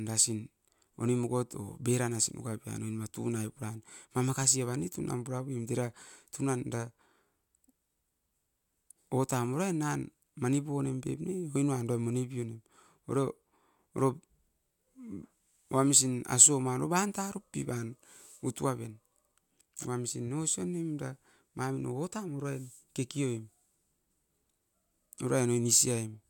dasin onimokot o beira nasin mukai pian oin ma tunai purain. Ma makasi eva ne tunam purapoim dera tunan da ootam urain nan mani pounem pep ne, okoin uan duai mani pionim. Oro-oro uamisin asuoma no bantarup pii'pan utu aven. Uamsin no aso noimda mamuino otam urain keki oim, urain oini sia'im.